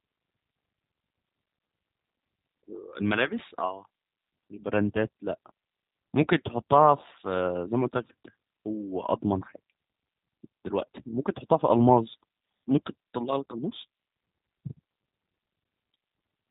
الملابس اه البراندات لا ممكن تحطها في آه، زي ما قلت لك في الدهب هو اضمن حاجة دلوقتي ممكن تحطها في الماظ ممكن تطلع لك الماظ